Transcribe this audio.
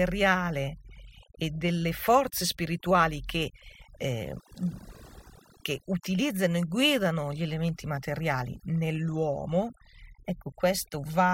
materiale e delle forze spirituali che, eh, che utilizzano e guidano gli elementi materiali nell'uomo, ecco questo